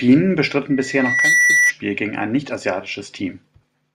Philippinen bestritten bisher noch kein Pflichtspiel gegen ein nicht-asiatisches Team.